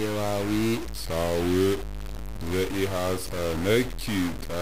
ሌዋዊ ሳውእ ዘኢሐፀነኪ